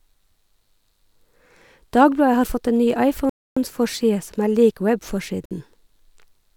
Dagbladet har fått ny iPhoneforside som er lik webforsiden.